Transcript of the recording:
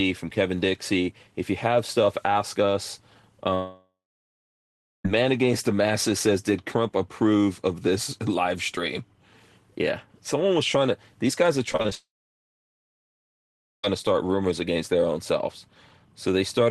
from Kevin Dixie. If you have stuff, ask us. and Man Against the Masses says, "Did Crump approve of this live stream?" Yeah, someone was trying to. These guys are trying to trying to start rumors against their own selves. So they started